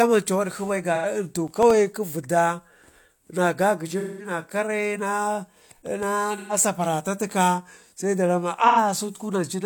kaman cawad kishi bai gaada kawai intu kawai kə vidda na gagəzin karena sabarata tikka se da ramma aa sutku nancu